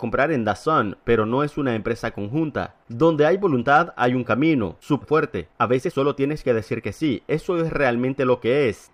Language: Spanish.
comprar en Dazón, pero no es una empresa conjunta. Donde hay voluntad hay un camino. Supongo fuerte. A veces solo tienes que decir que sí, eso es realmente lo que es.